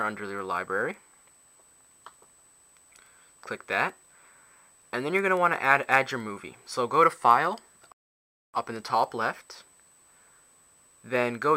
under your library. Click that. And then you're going to want to add, add your movie. So go to File, up in the top left. Then go